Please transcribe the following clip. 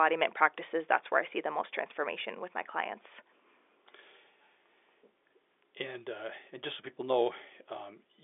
embodiment practices. That's where I see the most transformation with my clients. And, uh, and just so people know, um,